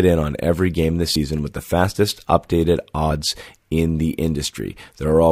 in on every game this season with the fastest updated odds in the industry. There are